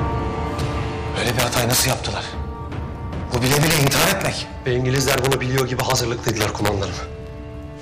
Böyle bir hatayı nasıl yaptılar? Bu bile bile intihar etmek. Ve İngilizler bunu biliyor gibi hazırlıklıydılar kumandanım.